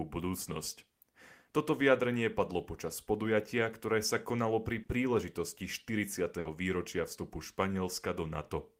budúcnosť. Toto vyjadrenie padlo počas podujatia, ktoré sa konalo pri príležitosti 40. výročia vstupu Španielska do NATO.